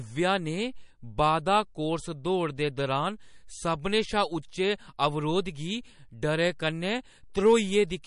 दिव्या ने बाधा कोर्स दौड़ दे दुरान सभनें शा उच्चे अवरोध गी डरै कन्नै ध्रोइयै